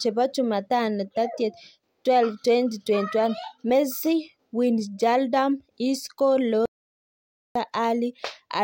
chebo chumatano 30.12.2021: Messi, Wijnaldum, Isco, Lloris, , Alli,